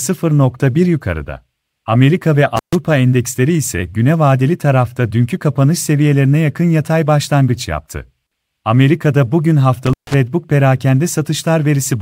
%0.1 yukarıda. Amerika ve Avrupa endeksleri ise güne vadeli tarafta dünkü kapanış seviyelerine yakın yatay başlangıç yaptı. Amerika'da bugün haftalık Redbook perakende satışlar verisi